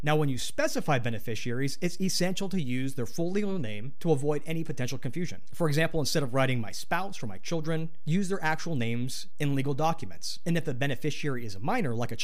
Now, when you specify beneficiaries, it's essential to use their full legal name to avoid any potential confusion. For example, instead of writing my spouse or my children, use their actual names in legal documents. And if the beneficiary is a minor, like a